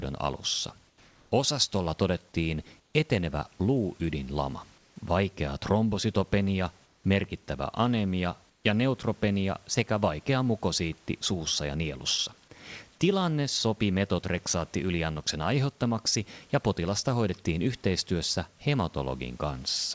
alussa. Osastolla todettiin etenevä luuydinlama, vaikea trombositopenia, merkittävä anemia ja neutropenia sekä vaikea mukosiitti suussa ja nielussa. Tilanne sopi metotreksaatti yliannoksen aiheuttamaksi ja potilasta hoidettiin yhteistyössä hematologin kanssa.